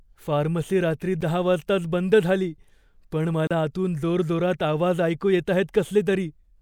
Pharmacy रात्री दहा वाजताच बंद झाली, पण मला आतून जोरजोरात आवाज ऐकू येताहेत कसले तरी.